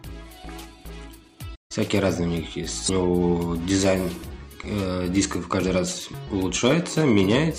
Всякие разные у них есть. него дизайн э, дисков каждый раз улучшается, меняется.